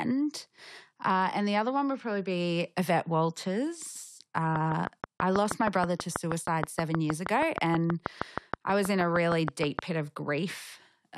friend. Uh, and the other one would probably be Yvette Walters. Uh, I lost my brother to suicide seven years ago, and I was in a really deep pit of grief.